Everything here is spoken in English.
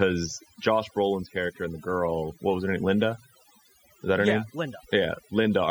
because Josh Brolin's character and the girl, what was her name, Linda, is that her yeah, name? Linda. Yeah, Linda are